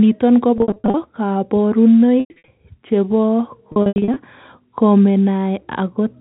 niton koboto kaborunoik chebokoria komenai agot